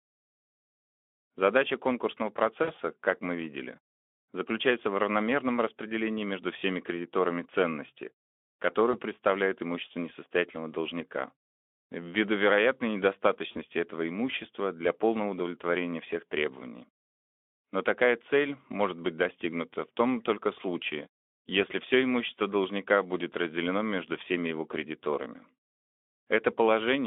Задача конкурсного процесса, как мы видели, заключается в равномерном распределении между всеми кредиторами ценности, которую представляет имущество несостоятельного должника, ввиду вероятной недостаточности этого имущества для полного удовлетворения всех требований. Но такая цель может быть достигнута в том только случае, если все имущество должника будет разделено между всеми его кредиторами. Это положение,